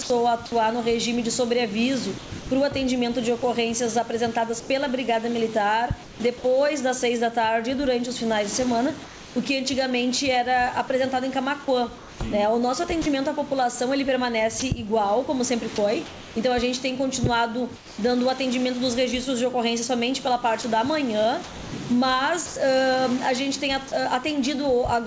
a atuar no regime de sobreaviso para o atendimento de ocorrências apresentadas pela Brigada Militar depois das seis da tarde e durante os finais de semana, o que antigamente era apresentado em Camacuã. Né? O nosso atendimento à população ele permanece igual, como sempre foi. Então a gente tem continuado dando o atendimento dos registros de ocorrência somente pela parte da manhã, mas uh, a gente tem ah, atendido